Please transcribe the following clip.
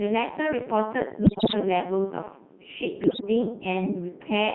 the latter reported lower levels of shipbuilding and repair